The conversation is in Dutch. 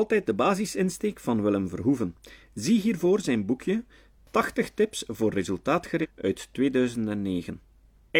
altijd de basisinsteek van Willem Verhoeven. Zie hiervoor zijn boekje 80 tips voor resultaatgericht uit 2009.